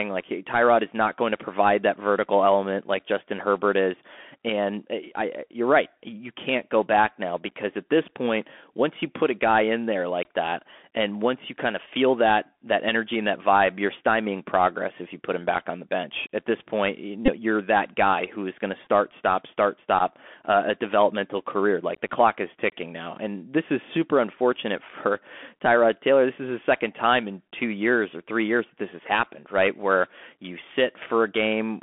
Like Tyrod is not going to provide that vertical element like Justin Herbert is. And uh, I, uh, you're right. You can't go back now because at this point, once you put a guy in there like that and once you kind of feel that that energy and that vibe, you're stymieing progress if you put him back on the bench. At this point, you know, you're that guy who is going to start stop start stop uh, a developmental career. Like the clock is ticking now. And this is super unfortunate for Tyrod Taylor. This is second time in two years or three years that this has happened, right? Where you sit for a game